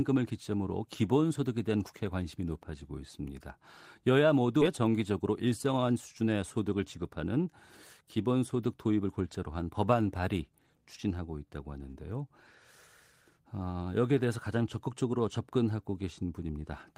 기점으로 기본소득에 대한 국회 관심이 높아지고 있습니다. 여야 모두 정기적으로 일정한 수준의 소득을 지급하는 기본소득 도입을 골자로 한 법안 발의 추진하고 있다고 하는데요. 어, 여기에 대해서 가장 적극적으로 접근하고 계신 분입니다.